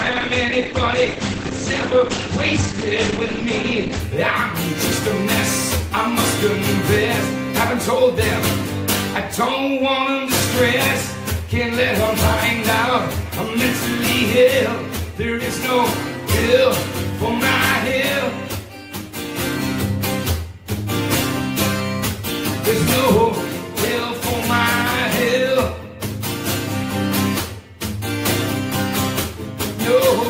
anybody has ever wasted with me. I'm just a mess, I must confess. I've not told them I don't want them to stress. Can't let them find out I'm mentally ill. There is no pill for my hill. There's no pill for my hill. No